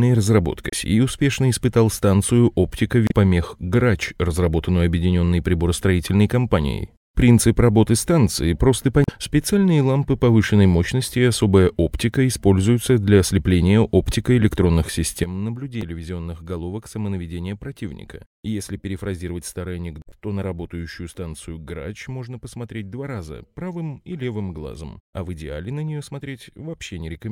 разработкой. России успешно испытал станцию оптика помех «Грач», разработанную Объединенной приборостроительной компанией. Принцип работы станции прост и Специальные лампы повышенной мощности и особая оптика используются для ослепления оптико-электронных систем наблюдения телевизионных головок самонаведения противника. Если перефразировать старый анекдот, то на работающую станцию «Грач» можно посмотреть два раза, правым и левым глазом, а в идеале на нее смотреть вообще не